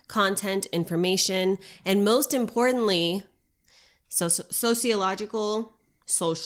content, information, and most importantly, so, sociological, social,